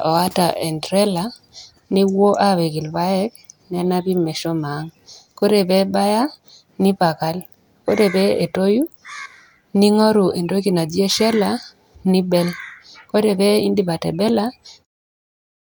oata entrela, newoi apik ilpaek, nenapi mesho ang'. Ore pee ebaya, nipakal, ore pee etoyu, ning'oru entoki naji eshela, nibel. Ore pee indip atebella, nintoki